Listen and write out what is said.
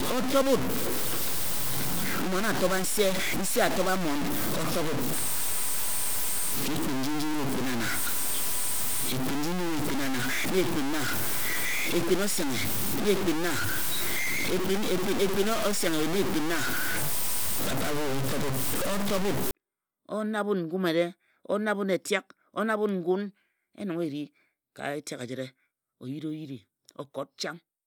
wut. Mmon at tobha nse mse a tobha mmon. o tob wut. ka ekpin nji nji wut e kpina nna. ekpin nji nji wut e kpina nna na ekpin nna. ekpin osenghe na ekpin osenghe na ekpin nna ekpin papa wut se o tob wut o nabhe wun etek. o nabhe wun ngun. yen nong e ri ka etek ejire o yiri o yiri. okot